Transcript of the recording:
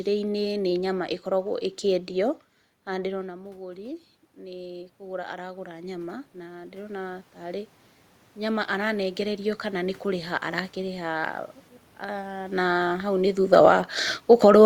mbucĩrĩ-inĩ nĩ nyama ĩkoragwo ĩkĩendio. Haha ndĩrona mũgũri, nĩ, kũgũra aragũra nyama, na ndĩrona tarĩ nyama aranengererio kana nĩkũrĩha arakĩrĩha, na hau nĩ thuta wa, gũkorwo